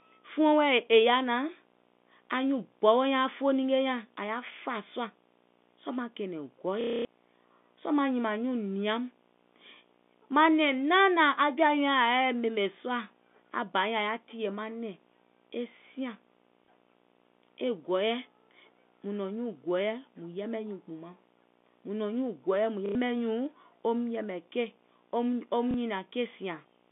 Fuɔŋ è yaà naàŋ, anyuùŋ bɔwɔ nyàŋ, fooninge nyàŋ àŋ yaà fà sùà, sɔɔ̀ maŋ kɛ̀ɛ̀nɛ̀ŋ gɔ̀ɔ̀yɛ, sɔɔ̀ maŋ nyìmàŋ nyuùŋ nìaum, manɛ̀ŋ naanààŋ aŋ jɔ̀à wi nyàŋ yaà yɛi ɓèmè sùà, aŋ bà nyiŋ yaà tììyè manɛ̀ŋ, e gɔ̀ɔ̀yɛ, mùŋ nɔ̀ŋ nyuùŋ gɔ̀ɔ̀yɛ, mùŋ yɛmɛ̀ nyuùŋ kpùùmaum, mùŋ nɔ̀ŋ nyuùŋ gɔ̀ɔ̀yɛ mùŋ yɛmɛ̀ nyùùŋ woum nyìnìàŋ keì sìàŋ.